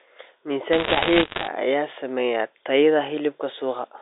Miisaanka hilibka ayaa saameeya tayada hilibka suuqa.